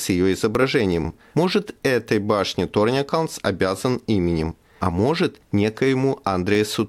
с ее изображением. Может, этой башне Торнякалнс обязан именем а может некоему Андреасу